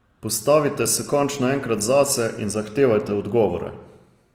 Postavite se končno enkrat zase in zahtevajte odgovore!